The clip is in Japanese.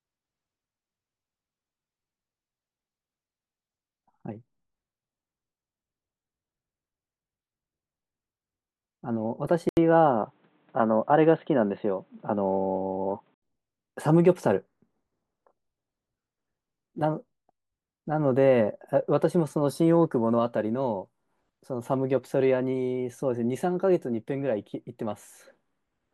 はい。あの、私は、あの、あれが好きなんですよ。あのーサムギョプサル。な、なので、あ私もその新大久保のあたりの、そのサムギョプサル屋に、そうですね、2、3ヶ月に一遍ぐらい行き、行ってます。